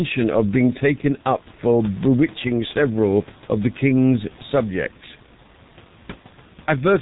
of being taken up for bewitching several of the king's subjects.